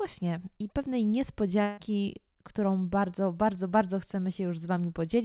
właśnie, i pewnej niespodzianki, którą bardzo, bardzo, bardzo chcemy się już z Wami podzielić.